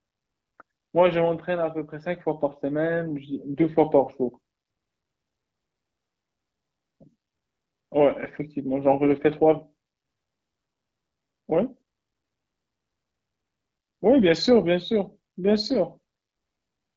Moi, je m'entraîne à peu près cinq fois par semaine, j- deux fois par jour. Ouais, effectivement. Genre, je fais trois. Ouais. Ouais, bien sûr, bien sûr. Bien sûr.